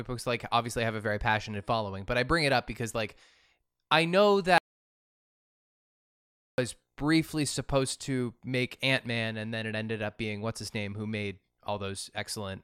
books like obviously have a very passionate following, but I bring it up because like I know that was briefly supposed to make Ant Man, and then it ended up being what's his name who made all those excellent